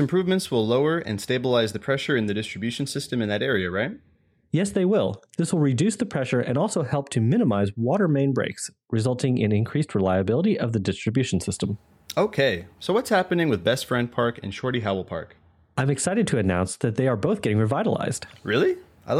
improvements will lower and stabilize the pressure in the distribution system in that area, right? Yes, they will. This will reduce the pressure and also help to minimize water main breaks, resulting in increased reliability of the distribution system. Okay, so what's happening with Best Friend Park and Shorty Howell Park? I'm excited to announce that they are both getting revitalized. Really? I